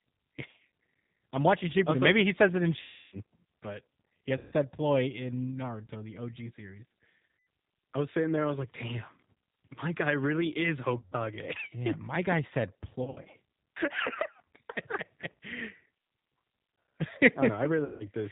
I'm watching Shippuden. Like, Maybe he says it in Shippuden, but he hasn't said ploy in Naruto, the OG series. I was sitting there. I was like, damn, my guy really is Hokage. yeah, my guy said ploy. I don't know. I really like this.